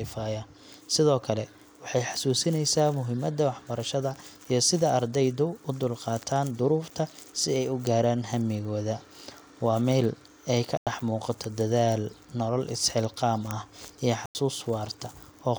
ifaya. Sidoo kale, waxay xasuusinaysaa muhiimadda waxbarashada iyo sida ardaydu u dulqaataan duruufta si ay u gaaraan hammigooda. Waa meel ay ka dhax muuqato dadaal, nolol is-xilqaamis ah, iyo xusuus waarta oo